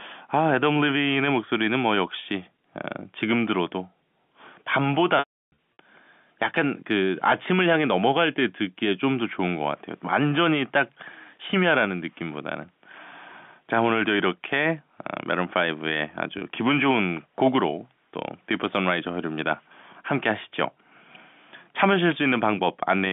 아, 애덤 리빈의 목소리는 뭐 역시 아, 지금 들어도 밤보다는 약간 그 아침을 향해 넘어갈 때 듣기에 좀 더 좋은 것 같아요. 완전히 딱 심야라는 느낌보다는. 자, 오늘도 이렇게 아, 메론 5의 아주 기분 좋은 곡으로 또 Before s 비포 선라이즈 허이루입니다. 함께 하시죠. 참으실 수 있는 방법 안내해